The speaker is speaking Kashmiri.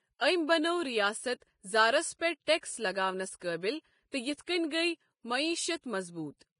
أمۍ بنٲو ریاست زارس پٮ۪ٹھ ٹیکس لگاونَس قٲبِل تہٕ یتھ کٔنۍ گیۍ معیشت مضبوٗط۔۔